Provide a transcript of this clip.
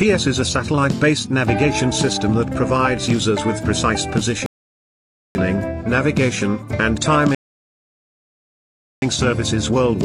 is a satellite-based navigation system that provides users with precise positioning, navigation, and timing services